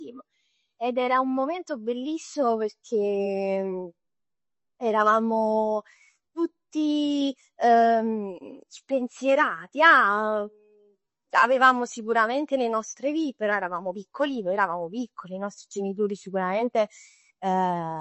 Ed era un momento bellissimo perchè eravamo tutti spensierati ja, avevamo sicuramente le nostre vite, però eravamo piccolini, noi eravamo piccoli, i nostri genitori sicuramente